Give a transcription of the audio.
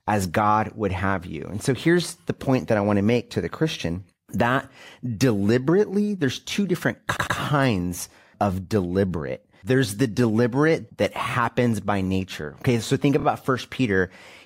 as God would have you. And so here's the point that I want to make to the Christian that deliberately, there's two different kinds of deliberate. There's the deliberate that happens by nature. Okay. So think about first Peter.